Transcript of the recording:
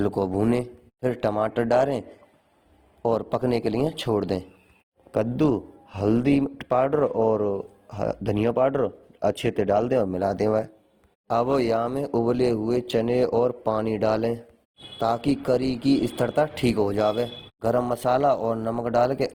हल्को भूने फिर टमाटर डालें और पकने के लिए छोड़ दें। कद्दू हल्दी पाउडर और धनिया पाउडर अच्छे से डाल दे। अब या में मिले हुए चने और पानी डालें। ताकि करी की स्थिरता ठीक हो जाए। गरम मसाला और नमक डालकर